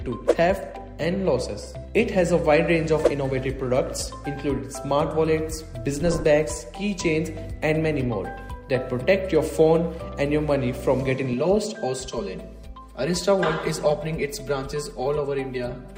to theft and losses. It has a wide range of innovative products, including smart wallets, business bags, keychains, and many more, that protect your phone and your money from getting lost or stolen. Vault is opening its branches all over India